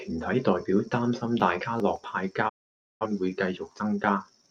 體代表擔心大家樂派膠會繼續增加